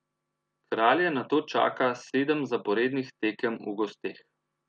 Kralje nato čaka sedem zaporednih tekem v gosteh.